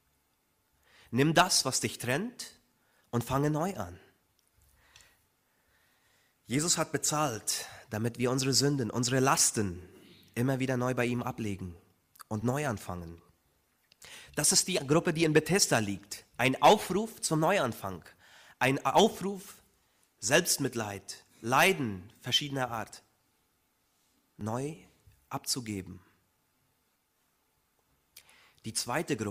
Nimm das, was dich trennt, und fange neu an. Jesus hat bezahlt, damit wir unsere Sünden, unsere Lasten immer wieder neu bei ihm ablegen und neu anfangen. Das ist die Gruppe, die in Bethesda liegt. Ein Aufruf zum Neuanfang. Ein Aufruf, Selbstmitleid, Leiden verschiedener Art neu abzugeben die zweite